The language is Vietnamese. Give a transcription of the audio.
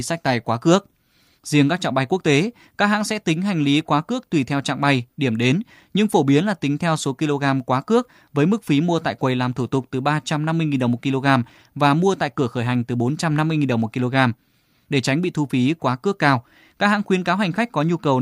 sách tay quá cước. Riêng các trạng bay quốc tế, các hãng sẽ tính hành lý quá cước tùy theo trạng bay, điểm đến, nhưng phổ biến là tính theo số kg quá cước với mức phí mua tại quầy làm thủ tục từ 350.000 đồng một kg và mua tại cửa khởi hành từ 450.000 đồng một kg. Để tránh bị thu phí quá cước cao, các hãng khuyến cáo hành khách có nhu cầu